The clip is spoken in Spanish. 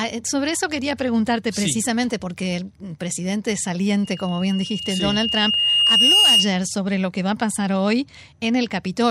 ah, eh, sobre eso quería preguntarte precisamente porque el presidente saliente, como bien dijiste, Donald Trump, habló ayer sobre lo que va a pasar hoy en el Capitolio